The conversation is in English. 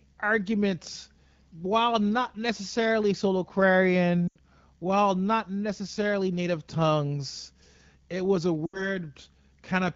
argument while not necessarily Quarian, while not necessarily native tongues, it was a weird kind of